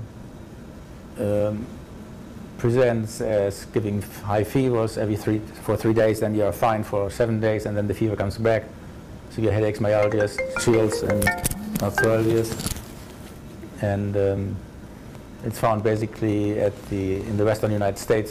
um, presents as giving high fevers every three for three days, then you are fine for seven days, and then the fever comes back. So your headaches, myalgias, chills, and arthralgias. And um, it's found basically at the in the western United States